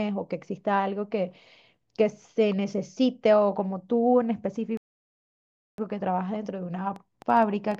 o que exista algo que, que se necesite o como tú en específico que trabajas dentro de una fábrica, que no se necesite estar